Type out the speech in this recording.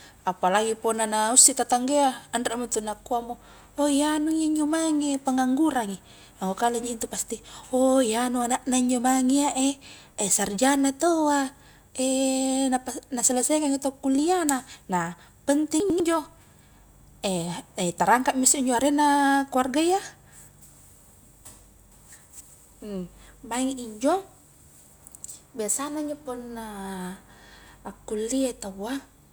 apalagi punna na usse tetangga iya anremo ntu nakuamo, he iyanu injo njo mae nge penganggurangi, pasti oh i anu ana na injo mange iya eh, eh sarjana taua naselesaikangi tawwa kuliahna nah penting injo, eh terangkatmi isse injo arenna keluarga iya, maingi injo biasana njo punna akkuliah taua.